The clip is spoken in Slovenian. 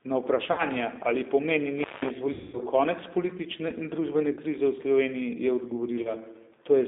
Na vprašanje, ali pomeni izvolitev konec politične in družbene krize v Sloveniji, je odgovorila: "To je